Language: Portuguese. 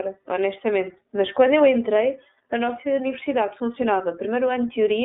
honestamente. Mas quando eu entrei, a nossa universidade funcionava primeiro ano de teoria